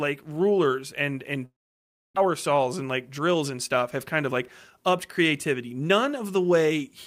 like rulers and and power saws and like drills and stuff have kind of like upped creativity. None of the way